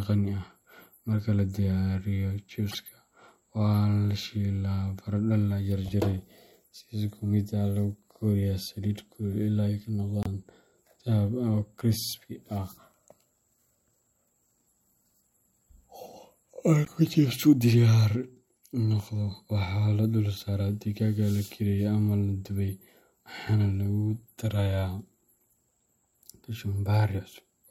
qani ah. Marka la diyaariyo chipska, waxaa la shiilaa baradho la jarjaray si isku mid ah oo lagu kariyo saliid kulul illaa ay ka noqdaan dahab ah oo crispy ah. Marka chipsku diyaar noqdo, waxaa la dulsaaraa digaagga la kariyay ama la dubay, waxaana lagu darayaa kachumbari cusub